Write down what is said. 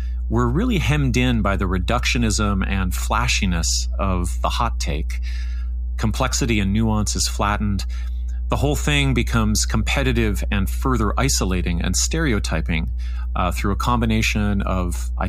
we're really hemmed in by the reductionism and flashiness of the hot take. Complexity and nuance is flattened. The whole thing becomes competitive and further isolating and stereotyping uh, through a combination of